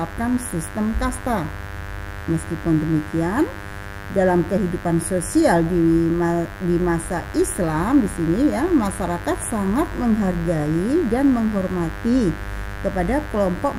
sistem kasta. Meskipun demikian, dalam kehidupan sosial di di masa Islam di sini ya, masyarakat sangat menghargai dan menghormati kepada kelompok